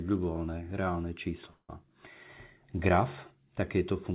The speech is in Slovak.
ľubovoľné reálne čísla. Graf takéto